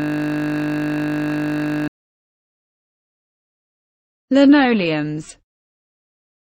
linoleums